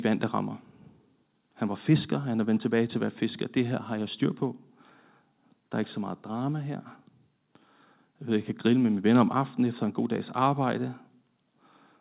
vanderammer. Han var fisker, han er vendt tilbage til at være fisker. Det her har jeg styr på. Der er ikke så meget drama her. Jeg ved, jeg kan grille med mine venner om aftenen efter en god dags arbejde.